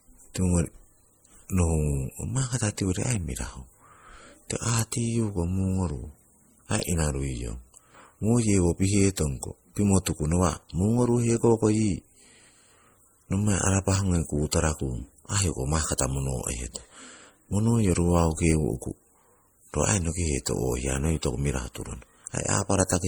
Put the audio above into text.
tiwogori nohungung ong mahkata tiwori aii mirahu tiko atinyuku mungoru aii inaruiyon, wo yewo pihetongko pimotuku nawa' mungonoru hekoki yii nommai arapah ngungi yii kuturakun, hoi mahkata monoo'hetong, monoiyo ruwaukewu'ku ro aii nokiheton oh owo aii hiya noi toku mirahu turono aii` aparatakieton.